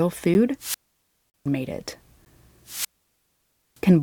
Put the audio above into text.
food, made it. can